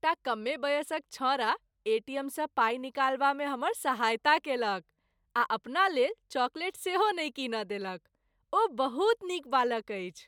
कमे बयसक छौंड़ा एटीएमसँ पाई निकालबामे हमर सहायता कयलक आ अपना लेल चॉकलेट सेहो नहि कीनय देलक। ओ बहुत नीक बालक अछि।